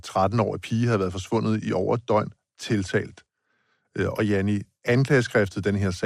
13-årig pige havde været forsvundet i over et døgn, tiltalt. Øh, og Janni, anklageskriftet den her sag,